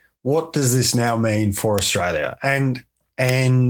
What does this now mean for Australia? And and